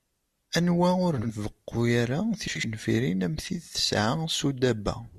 Anwa ur nbeqqu ara ticenfirin am tid tesɛa Sudaba.